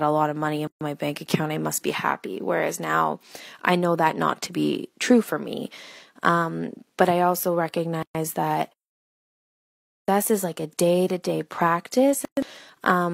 a lot of money in my bank account, I must be happy. Whereas now I know that not to be true for me. Um, but I also recognize that success is like a day to day practice. And um,